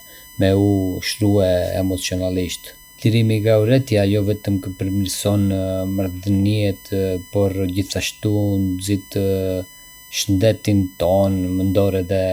me u shërue emocionalisht. Lirimi nga urrejtja jo vetëm që përmirëson marrëdhëniet, por gjithashtu nxit shëndetin tonë mendor edhe